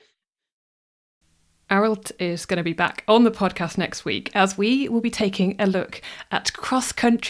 Arild is going to be back on the podcast next week as we will be taking a look at cross country